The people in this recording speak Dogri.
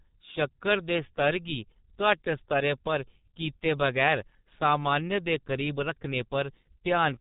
शक्कर दे स्तर गी घट्ट स्तरै पर कीते बगैर सामान्य दे करीब रक्खने पर ध्यान